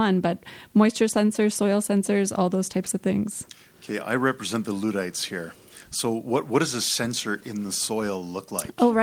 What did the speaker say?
one but moisture sensors soil sensors all those types of things okay i represent the luddites here so, what, what does a sensor in the soil look like? Oh,